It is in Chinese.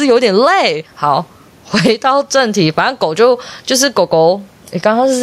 有点累。好。回到正题，反正狗就就是狗狗，你刚刚是